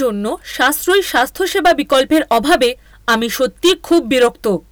জন্য সাশ্রয়ী স্বাস্থ্যসেবা বিকল্পের অভাবে আমি সত্যিই খুব বিরক্ত।